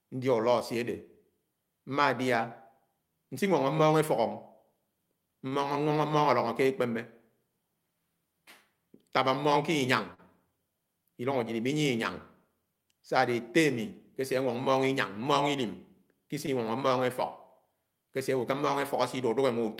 ndià ùloasii adé, mmadia, nsinwongo mmong efọk, nwóngọ mmõng àlóngéké ké ékpèmé, ñtábá mmong ké inyómg iluñg ajid immẽ nyir ínyáng sádé ètté ami àkésé ánwọng mmọng inyáng, m̃mõng ilim ikisi inwongo mmõng efọk, akese áwó ké mmóng efok ase idúdúk emọ